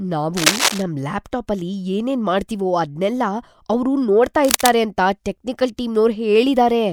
ನಾವು ನಮ್ ಲ್ಯಾಪ್‌ಟಾಪಲ್ಲಿ ಏನೇನ್ ಮಾಡ್ತೀವೋ ಅದ್ನೆಲ್ಲ ಅವ್ರು ನೋಡ್ತಾ ಇರ್ತಾರೆ ಅಂತ ಟೆಕ್ನಿಕಲ್‌ ಟೀಮ್ನೋರು ಹೇಳಿದಾರೆ.